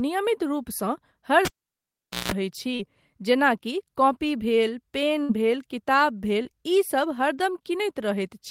नियमित रूपसँ हरदम रहैत छी। जेनाकी कॉपी भेल, पेन भेल, किताब भेल, ई सभ हरदम किनैत रहैत